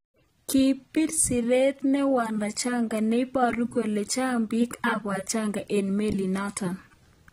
Kibit siret ne Wadschagga neiboru kole chang bik ab Wachaga eng melinotok.